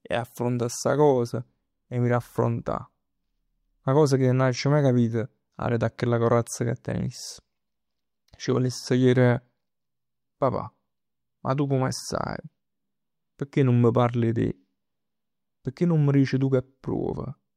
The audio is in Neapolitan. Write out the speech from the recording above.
'e affrontà sta cos e mi riaffrontà. 'Na cos che nun aggio mai capit aret a chella corazz che ten iss. Ci vuless chier: "Papà, ma tu come stai? Pecchè nun m' parl 'e te? Pecchè nun m' ric tu che pruov?